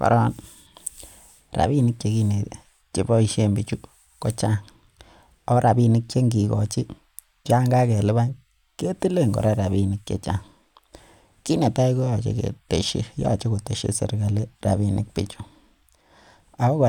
Koron robinik chekineten che boisien bichu kochang Ako robinik che ingi kochi Yoon kokeluban ketileen kora robinik Chechang. Kinetai koyoche ketesyi koteshi serigali rabinik bichu, ako